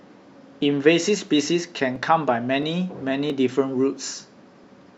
invasive species can come by many many different routes